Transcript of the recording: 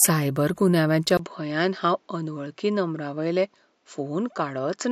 Cyber गुन्यांवाच्या भंयान हांव अनवळखी नंबरांवयले फोन काडचना.